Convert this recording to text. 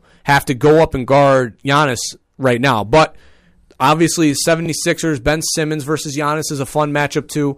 have to go up and guard Giannis right now. But obviously, 76ers Ben Simmons versus Giannis is a fun matchup too.